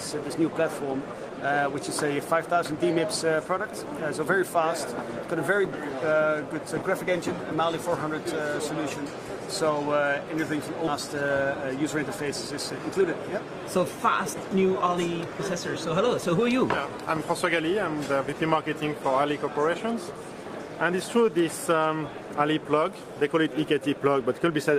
this, this new platform. Uh, which is a 5000 DMIPS uh, product. Uh, so very fast. It's got a very good graphic engine, a Mali 400 solution. So anything from fast user interfaces is included. Yep. So fast new Ali processor. So hello. So who are you? Yeah, I'm François Galli. I'm the VP marketing for Ali Corporations. And it's true, this um, Ali plug, they call it EKT plug, but it could be said